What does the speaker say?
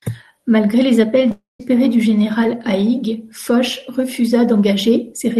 Malgré les appels désespérés du général Haig, Foch refusa d'engager ses